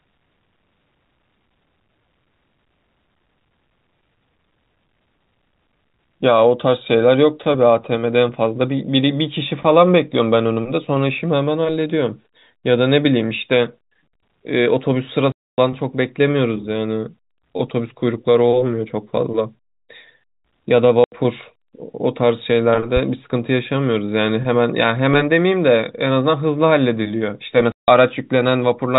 Ya o tarz şeyler yok tabii ATM'de en fazla bir, bir, bir kişi falan bekliyorum ben önümde sonra işimi hemen hallediyorum. Ya da ne bileyim işte e, otobüs sırası falan çok beklemiyoruz yani otobüs kuyrukları olmuyor çok fazla. Ya da vapur o tarz şeylerde bir sıkıntı yaşamıyoruz yani hemen ya hemen demeyeyim de en azından hızlı hallediliyor. İşte mesela araç yüklenen vapurlar